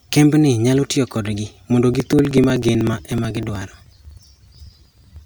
Kembni nyalo tiyo kodgi mondo gihul gima gin ema gidwaro.